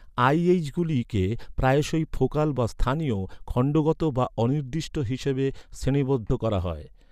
আই.এইচ.গুলিকে প্রায়শই ফোকাল বা স্থানীয়, খণ্ডগত বা অনির্দিষ্ট হিসাবে শ্রেণীবদ্ধ করা হয়।